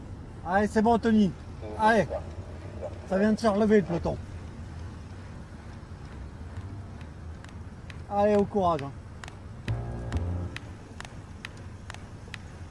Allez c'est bon Tony Allez Ça vient de se relever le peloton Allez au courage hein.